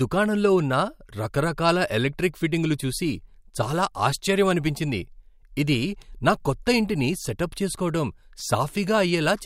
దుకాణంలో ఉన్న రకరకాల ఎలక్ట్రిక్ ఫిట్టింగ్లు చూసి చాలా ఆశ్చర్యమనిపించింది. ఇది నా కొత్త ఇంటిని సెటప్ చేసుకోవడం సాఫీగా అయ్యేలా